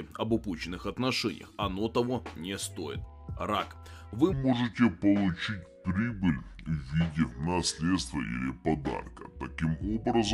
об упущенных отношениях, оно того не стоит рак, вы можете получить прибыль в виде наследства или подарка. Таким образом,